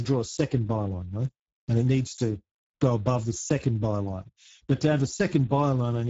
draw a second byline, right? And it needs to go above the second byline. But to have a second byline, I